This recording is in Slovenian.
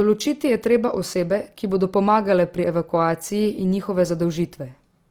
Določiti je treba osebe, ki bodo pomagale pri evakuaciji, in njihove zadolžitve.